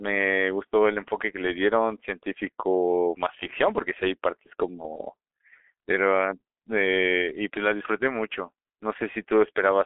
Me gustó el enfoque que le dieron, científico más ficción, porque si hay partes como... Pero, eh, y pues la disfruté mucho. No sé si tú esperabas